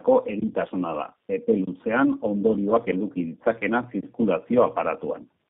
eritasuna da, epe luzean ondorioak eduki ditzakeena zirkulazio-aparatuan.